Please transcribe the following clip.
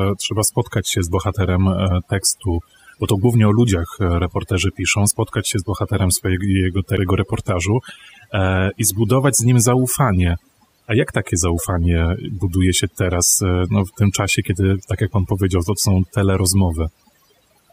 e, trzeba spotkać się z bohaterem e, tekstu, bo to głównie o ludziach e, reporterzy piszą, spotkać się z bohaterem swojego jego tekstu, swojego reportażu e, i zbudować z nim zaufanie. A jak takie zaufanie buduje się teraz, e, no, w tym czasie, kiedy, tak jak pan powiedział, to są telerozmowy?